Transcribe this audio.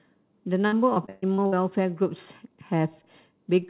the number of animal welfare groups have